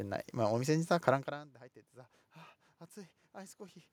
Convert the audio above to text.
れない。まあお店にさ、カランカランって入ってってさ、あ、熱い、アイスコーヒ